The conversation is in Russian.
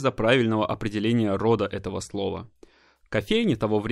из-за правильного определения рода этого слова. Кофейни того